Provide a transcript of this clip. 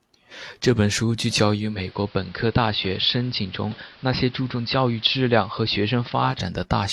这本书聚焦于美国本科大学申请中那些注重教育质量和学生发展的大